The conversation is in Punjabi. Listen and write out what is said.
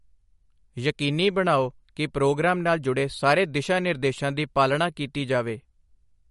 ਯਕੀਨੀ ਬਣਾਓ ਕਿ ਪ੍ਰੋਗਰਾਮ ਨਾਲ ਜੁੜੇ ਸਾਰੇ ਦਿਸ਼ਾ ਨਿਰਦੇਸ਼ਾਂ ਦੀ ਪਾਲਣਾ ਕੀਤੀ ਜਾਵੇ।